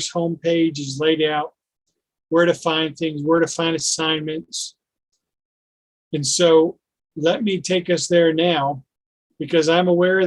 homepage is laid out, where to find things, where to find assignments. And so let me take us there now because I'm aware